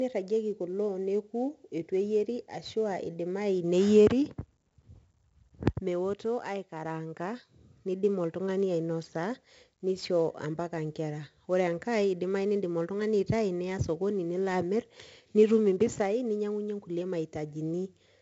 neiragieki kulo neku eitu eyieri ashua idimayu neyieri meoto aikaranka , nidim oltungani ainosa , nisho ampaka nkera . Ore enkae idimayu niya oltungani osokoni nilo amir , nitum impisai ninyiangunyie nkulie mahitajini